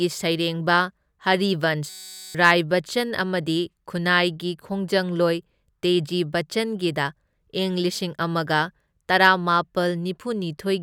ꯁꯩꯔꯦꯡꯕ ꯍꯔꯤꯕꯟꯁ ꯔꯥꯏ ꯕꯆꯆꯟ ꯑꯃꯗꯤ ꯈꯨꯟꯅꯥꯏꯒꯤ ꯈꯣꯡꯖꯪꯂꯣꯏ ꯇꯦꯖꯤ ꯕꯆꯆꯟꯒꯤꯗ ꯏꯪ ꯂꯤꯁꯤꯡ ꯑꯃꯒ ꯇꯔꯥꯃꯥꯄꯜ ꯅꯤꯐꯨꯅꯤꯊꯣꯢꯒꯤ